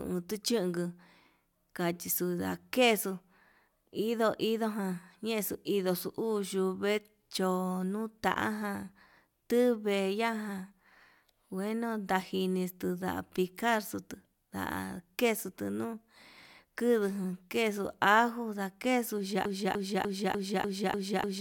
uchu chunku, kachixo ndakexu indo indojan ñexo indoxo uu yuu vee chono ta'ajan tuu vella ján ngueno ndajini nda'a picarxu, nda'á quesu tunuu kuduu kexo ajo kexu ya'á